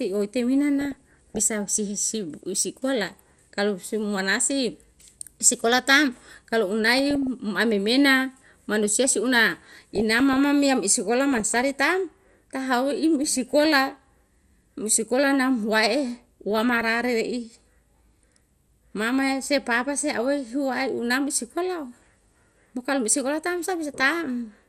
uitemenana bisa sihi isikola kalau simunasi sikola tama, kalau unai mamena manusia si una inamama mia misi isikola masaritam tahoiim isikola, isikola nahom wae wamara rereih. Mamase papase oihua unam isikola mukal misikola tamsa fusataem,